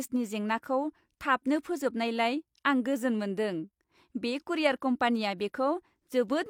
पेकेजनि जेंनाखौ थाबनो फोजोबनायलाय आं गोजोन मोनदों। बे कुरियार कम्पानिया बेखौ जोबोद